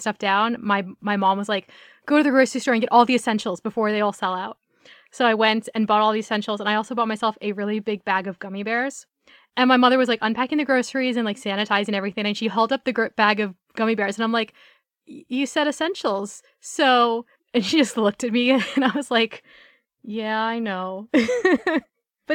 stuff down, my my mom was like, "Go to the grocery store and get all the essentials before they all sell out." So I went and bought all the essentials and I also bought myself a really big bag of gummy bears. And my mother was like unpacking the groceries and like sanitizing everything. And she held up the gr- bag of gummy bears. And I'm like, you said essentials. So, and she just looked at me and I was like, yeah, I know. but